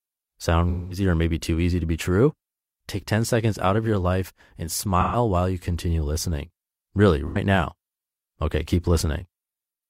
Sound or maybe too easy to be true? Take 10 seconds out of your life and smile while you continue listening. Really, right now. Okay, keep listening.